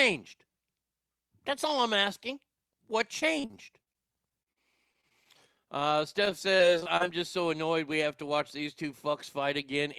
changed? That's all I'm asking. What changed? Uh, Steph says, I'm just so annoyed we have to watch these two fucks fight again.